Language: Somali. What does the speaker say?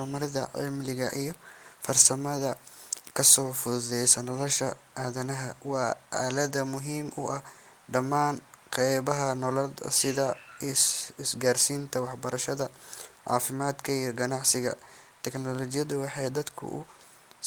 horumarka cilmiga iyo farsamada kaasoo fududeeya nolosha aadanaha. Waa aalad muhiim u ah dhammaan qaybaha nolosha sida isgaarsiinta, waxbarashada, caafimaadka iyo ganacsiga. Tiknoolajiyadu waxay dadku u